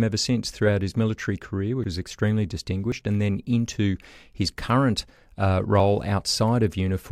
ever since throughout his military career, which was extremely distinguished, and then into his current uh, role outside of uniform,